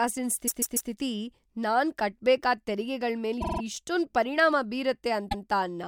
ಸ್ಥಿತಿ ನಾನ್ ಕಟ್ಬೇಕಾದ್ ತೆರಿಗೆಗಳ್ಮೇಲೆ ಇಷ್ಟೊಂದ್ ಪರಿಣಾಮ ಬೀರತ್ತೆ ಅಂತ